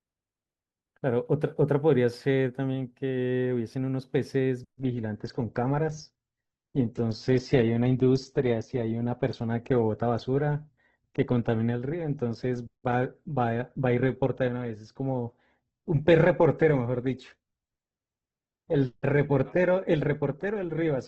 Claro, otra, otra podría ser también que hubiesen unos peces vigilantes con cámaras y entonces si hay una industria, si hay una persona que bota basura, que contamina el río, entonces va, va, va y reporta de una vez. Es como un pez reportero, mejor dicho. El reportero, el reportero del río, así